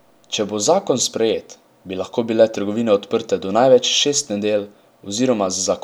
Če bo zakon sprejet, bi lahko bile trgovine odprte do največ šest nedelj oziroma z